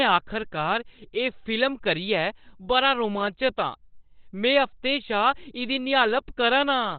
आखरकार एह् फिल्म करियै बड़ा रोमांचत आं! में हफ्तें शा इʼदी निहालप करा ना आं।